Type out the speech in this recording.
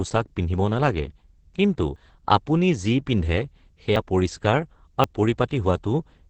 পোছাক পিন্ধিব নালাগে, কিন্তু আপুনি যি পিন্ধে সেয়া পৰিষ্কাৰ আৰু পৰিপাটি হোৱাটো